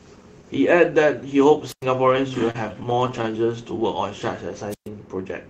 he added that he hopes Singaporeans will have more chances to work on such exciting projects